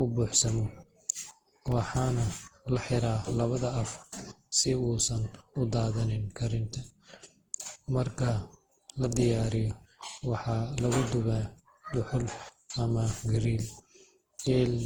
u buuxsamo, waxaana la xiraa labada af si uusan u daadan karin. Marka la diyaariyo, waxaa lagu dubaa dhuxul ama grill ilaa